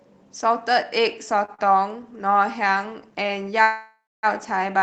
Salted Egg Sotong Ngoh Hiang and Yao Cai Bak